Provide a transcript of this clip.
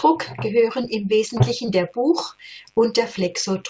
gehören im Wesentlichen der Buch- und der Flexodruck.